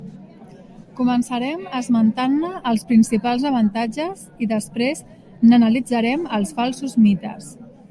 Començarem esmentant-ne els principals avantatges i després n'analitzarem els falsos mites.